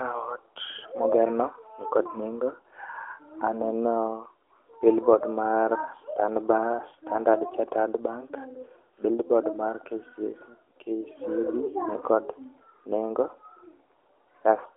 ka ot moger no nikod nengo, aneno billboard mar stanbank, Standard Chartered bank, billboard mar KCB nikod nengo asto